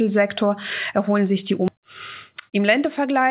erholen sich die Im Ländervergleich